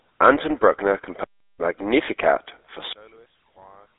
Anton Bruckner composed "Magnificat" for soloists, choir,